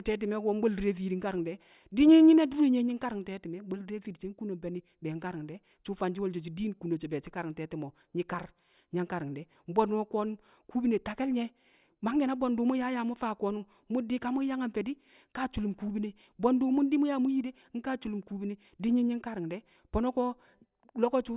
te̱ti̱me̱ ko̱ mbwe̱l di̱re̱ fiidi nkari̱ng de̱, di̱ nyi̱ nyi̱ na dure nye̱ nyi̱ nkari̱ng te̱ti̱me̱, bwe̱l di̱re̱ fiidi she nkuno mfe̱ ni̱ be̱e̱ nkari̱ng de̱, su̱u̱ fanshi̱ wo̱lsho̱ shi̱ diin so̱ be̱e̱ shi̱ kari̱ng te̱ti̱me̱ o̱? Nyi̱ kar nyi̱ nkari̱ng de̱. Mbwe̱ndu̱ ko̱n kukune take̱l nye̱ Mangkẹ na bwe̱ndu̱ mu̱ yaa yya mu̱ faa ko̱nu̱ng, mu̱ di̱ka mu̱ nyang a mfe̱ di̱, nkaa su̱lu̱m kukune. Bwe̱ndu̱ mu̱ ndi̱m nyaa mu̱ nyi de, nkaa su̱lu̱m kukune. Di̱ nyi̱ nyi̱ nkari̱ng de̱. Fo̱no̱ ko̱ lo̱ko̱su̱